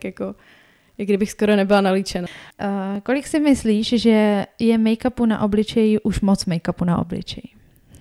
jako jak kdybych skoro nebyla nalíčena. Uh, kolik si myslíš, že je make-upu na obličeji už moc make-upu na obličeji?